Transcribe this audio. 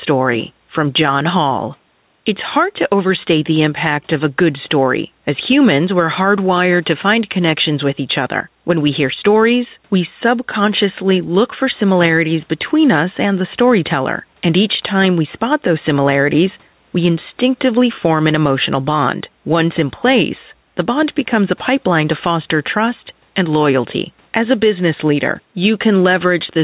story from John Hall. It's hard to overstate the impact of a good story. As humans, we're hardwired to find connections with each other. When we hear stories, we subconsciously look for similarities between us and the storyteller. And each time we spot those similarities, we instinctively form an emotional bond. Once in place, the bond becomes a pipeline to foster trust and loyalty. As a business leader, you can leverage this